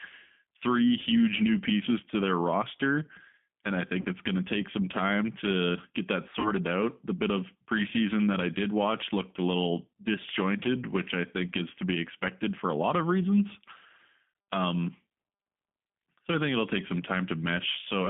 three huge new pieces to their roster. And I think it's going to take some time to get that sorted out. The bit of preseason that I did watch looked a little disjointed, which I think is to be expected for a lot of reasons. Um, so I think it'll take some time to mesh. So